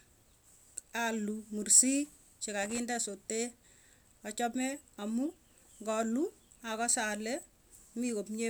aluu mursik chekakinde sotee, achame amu ngaluu akase ale mii komie